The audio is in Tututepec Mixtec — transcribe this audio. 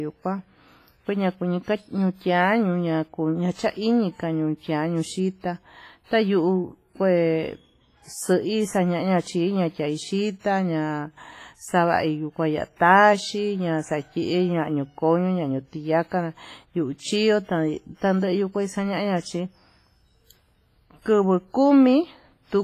kuan, kueña kunukia nuu kuia ñuña'a ñakuñacha iñi kuu nuu chiayuu kita tayuu kué xoi xañaña chiña'a yuu xhita ña'a xavaí yukuaña taxhiña xakeña ñukoño na'a ñuu tiyaka yuu chio kuain tañeñu xa'a tañaña chi kovuu kumi